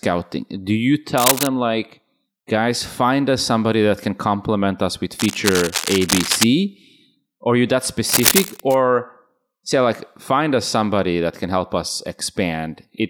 scouting, do you tell them like, guys, find us somebody that can complement us with feature A, B, C? are you that specific, or Say like find us somebody that can help us expand